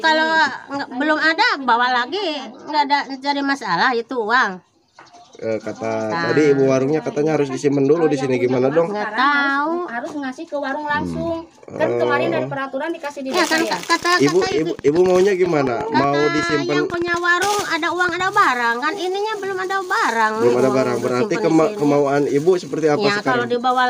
kalau belum ada bawa lagi nggak ada jadi masalah itu uang eh, kata oh, iya. tadi ibu warungnya katanya harus disimpan dulu di sini gimana iya, dong? tahu. Harus, ngasih ke warung langsung. Hmm. Kan kemarin dari oh. peraturan dikasih di ya, ya. Kata, ibu, ibu ibu maunya gimana? Kata Mau disimpan? Yang punya warung ada uang ada barang kan ininya belum ada barang. Belum ada barang. Berarti kema kemauan ibu seperti apa ya, sekarang? kalau dibawa